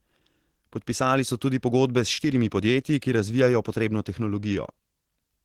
Podpisali so tudi pogodbe s štirimi podjetji, ki razvijajo potrebno tehnologijo.